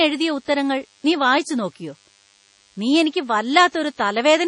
എഴുതിയ ഉത്തരങ്ങൾ നീ വായിച്ച്‌ നോക്കിയോ ? നീ എനിക്ക് വല്ലാത്ത ഒരു തലവേദനയായി.